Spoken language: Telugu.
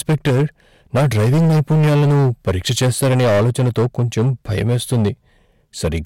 ఇన్స్ట్రక్టర్ నా డ్రైవింగ్ నైపుణ్యాలను పరీక్ష చేస్తారనే ఆలోచనతో కొంచెం భయమేస్తుంది. సరిగ్గా